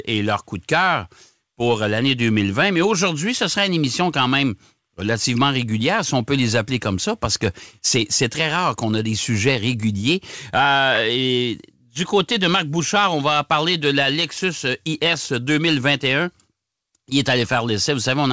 et leurs coup de cœur pour l'année 2020. Mais aujourd'hui, ce sera une émission quand même relativement régulière, si on peut les appeler comme ça, parce que c'est très rare qu'on a des sujets réguliers. Euh, et du côté de Marc Bouchard, on va parler de la Lexus IS 2021 il est allé faire l'essai. Vous savez, on